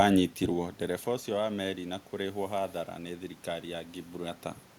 anyitirwo ndereba ũcio wa meri na kũrĩhũo hathara nĩ thirikari ya Ngimburata.